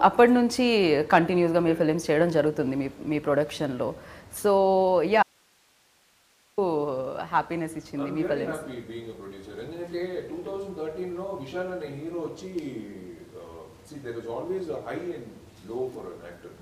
అప్పటి నుంచి కంటిన్యూస్గా మీ ఫిలిమ్స్ చేయడం జరుగుతుంది మీ మీ ప్రొడక్షన్లో సో యా హ్యాపీనెస్ ఇచ్చింది మీ ఫిలిమ్స్